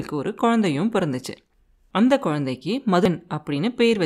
ஒரு குழந்தையும் பிறந்துச்சு அந்த குழந்தைக்கு மதுராந்தகன் அப்படின்னு பேர்